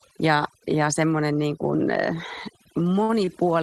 ja, ja semmoinen niin kuin äh, monipuolisuus